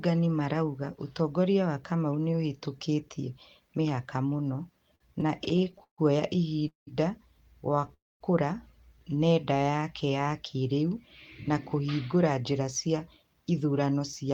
marauga ũtongoria wa kamau nĩ ũhĩtũkĩtie mĩhaka mũno na ikwoya ihinda gwakũra nenda yake ya kĩrĩu na kũhingũra njĩra cia ithurano cia